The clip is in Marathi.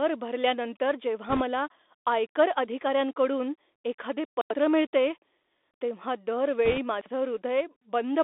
कर भरल्यानंतर जेव्हा मला आयकर अधिकाऱ्यांकडून एखादे पत्र मिळते तेव्हा दर वेळी माझं हृदय बंद